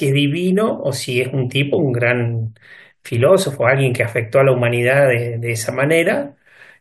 es divino o si es un tipo, un gran filósofo, alguien que afectó a la humanidad de, de esa manera